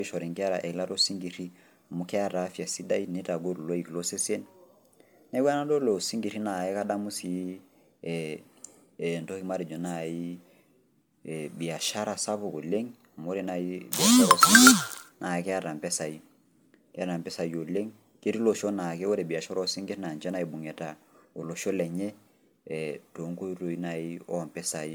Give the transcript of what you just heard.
oshiake eishori nkera eilata osinkirri amu keeta afya sidai neitagol iloik losesen neaku enadol osinkirri naake kadamu sii ee entoki matejo naii ee biashara sapuk oleng' amu ore nai biashara sapuk naakeeta mpisai, eata mpisai oleng'. Ketii iloshon naa ore biashara oosinkirr naa ninche naibung'ita olosho lenye tonkoitoi nai o mpesai